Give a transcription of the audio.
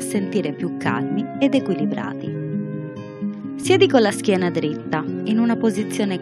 sentire più calmi ed equilibrati. Siedi con la schiena dritta, in una posizione